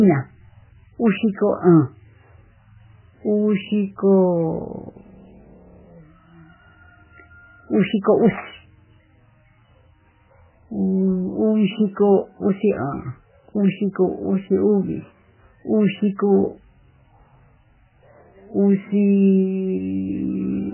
uña'a, uyiko o'on, uyiko uxi, uyiko uxi o'on, uyiko uxi uví, uyiko uxi